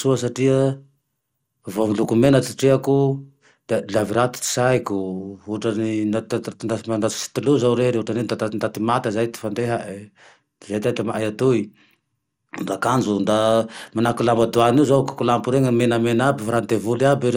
soa satria vao lokomena ty treako avy de raty ty saiko hotrany sitilô zao rehe, ndaty mate aza zay ty fandehane, letre ty amay atoy, ndra akanjo, manahiky lamba doany io zao kokolampy reny menamena aby, vorian'ny devoly aby